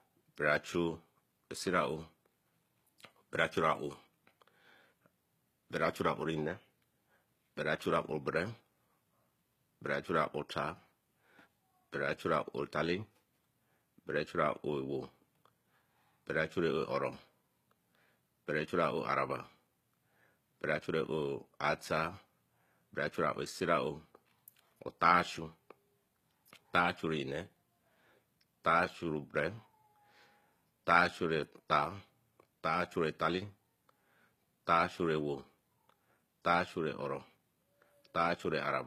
bra chu simou, bra chu aowe, bra chu beh ore nne, bra chu beh bere, bra chu aowe tar, bra chu aowetale, bra chu aowe ewo, bra chu aowe oro, bra chhu aowe arabe bar chu aowe atar, bra chu aowe sirao otachu, otchu nne, otachu bra, otachu otar, otachu otale, otachu ewo, otachu oro, otachu araba,